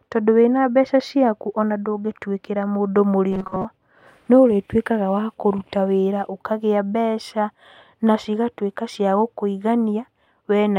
tondũ wĩna mbeca ciaku ona ndúngĩtwĩkĩra mũndũ mũrigo, nĩũrĩtwĩkaga wa kũruta wĩra ũkagĩa mbeca, na cigatwĩka cia gũkũigania, wee na